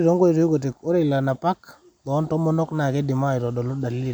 toonkoitoi kutik ,ore ilanapak loontomonok naa keidim aitodolu dalili